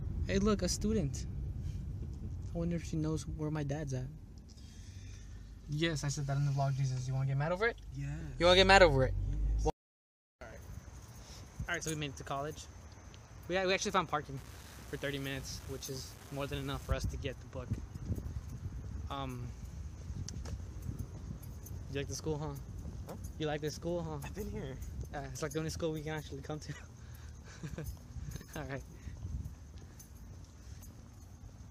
Hey, look, a student. I wonder if she knows where my dad's at. Yes, I said that in the vlog, Jesus. You want to get mad over it? Yeah. You want to get mad over it? Yeah. Alright, so we made it to college. We, we actually found parking for 30 minutes, which is more than enough for us to get the book. Um, you like the school, huh? huh? You like the school, huh? I've been here. Uh, it's like the only school we can actually come to. Alright.